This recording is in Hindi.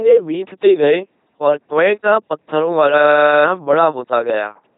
बीतते गए, और क्वैं का पत्थरों वाला बड़ा होता गया